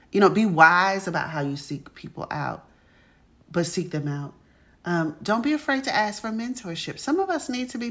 You know, be wise about how you seek people out, but seek them out. Um, don't be afraid to ask for mentorship. Some of us need to be